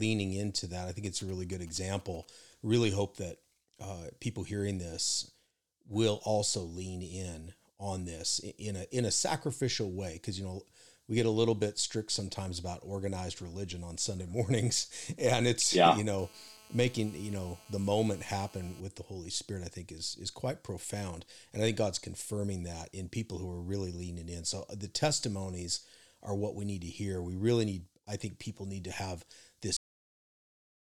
leaning into that. I think it's a really good example. Really hope that uh, people hearing this will also lean in on this in a in a sacrificial way because you know we get a little bit strict sometimes about organized religion on Sunday mornings and it's yeah. you know making you know the moment happen with the Holy Spirit, I think is is quite profound, and I think God's confirming that in people who are really leaning in. So uh, the testimonies are what we need to hear. We really need, I think, people need to have this engine